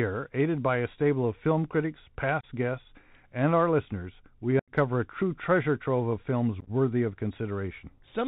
year, aided by a stable of film critics, past guests, and our listeners, we uncover a true treasure trove of films worthy of consideration. Some